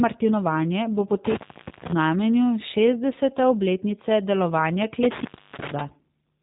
martinovanje bo potekalo znamenju šestdesete obletnice delovanja